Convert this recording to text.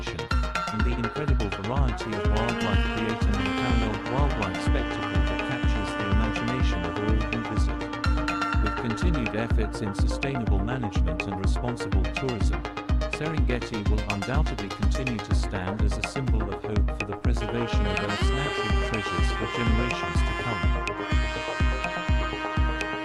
and the incredible variety of wildlife create an unparalleled wildlife spectacle that captures the imagination of all who visit. With continued efforts in sustainable management and responsible tourism, Serengeti will undoubtedly continue to stand as a symbol of hope for the preservation of Earth's natural treasures for generations to come.